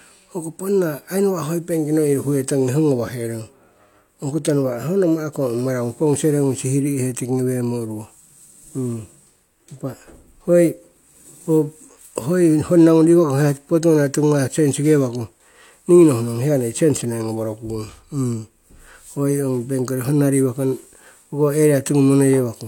ai nawa' hoi bank noi huhetongi ho ngawaherong. Ongkoto nawa' ho nama'kong ong maragu pongusere ngung sihiri'he tiki ngewengmo uruwo. Impa hoi honna ngung riwakong ho potuana tingu sensikewaku ningi nohungong sensi noi ngoworokung, hoi ongi bank kikori honna riwakong monoyewaku